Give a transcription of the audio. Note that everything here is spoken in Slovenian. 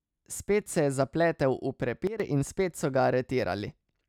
Spet se je zapletel v prepir in spet so ga aretirali.